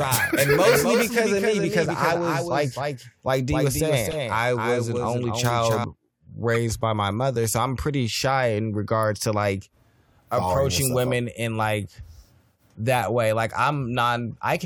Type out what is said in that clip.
dry, and mostly because of me, because I was like, like D was saying, I was an only child raised by my mother, so I'm pretty shy in regards to like approaching women up. in like that way. Like I'm non, I can